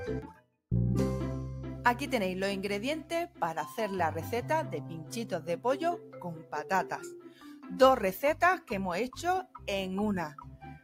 Aquí tenéis los ingredientes para hacer la receta de pinchitos de pollo con patatas. Dos recetas que hemos hecho en una.